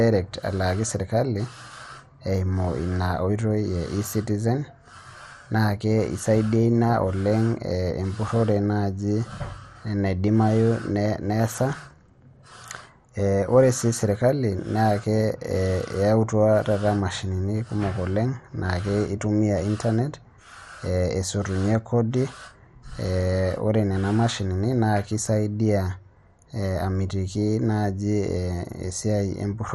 direct alakii sirkali eyimu ena oitoi ee ecitizen kisaidia ena oleng empurore naaji naidimayu neesa ore sii sirkali naa eyautua taata mashinini kumok oleng naa kitumia internet esutunyie Kodi ore Nena mashinini naa kisaidia amitiki naaji esiai empurore